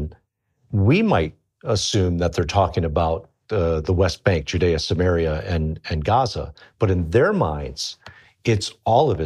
we might assume that they're talking about uh, the West Bank, Judea, Samaria, and, and Gaza. But in their minds, it's all of